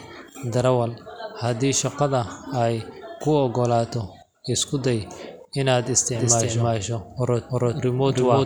darawal hadi shaqadha aay kuu ogolato iskudey inad istacmasho remote work